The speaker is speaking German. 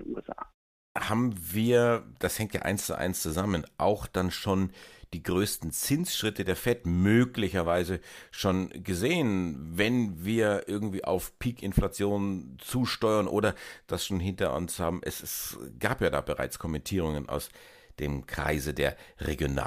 USA haben wir, das hängt ja eins zu eins zusammen, auch dann schon die größten Zinsschritte der Fed möglicherweise schon gesehen, wenn wir irgendwie auf Peak-Inflation zusteuern oder das schon hinter uns haben. Es, es gab ja da bereits Kommentierungen aus dem Kreise der